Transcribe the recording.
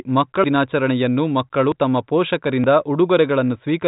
ಮಕ್ಕಳ ದಿನಾಚರಣೆಯನ್ನು ಮಕ್ಕಳು ತಮ್ಮ ಪೋಷಕರಿಂದ ಉಡುಗೊರೆಗಳನ್ನು